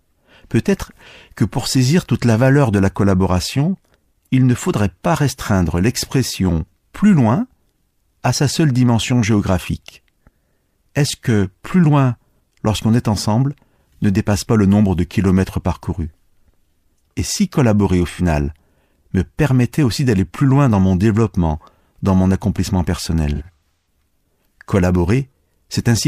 Peut-être que pour saisir toute la valeur de la collaboration, il ne faudrait pas restreindre l'expression plus loin à sa seule dimension géographique. Est-ce que plus loin, lorsqu'on est ensemble, ne dépasse pas le nombre de kilomètres parcourus Et si collaborer au final, me permettait aussi d'aller plus loin dans mon développement, dans mon accomplissement personnel. Collaborer, c'est ainsi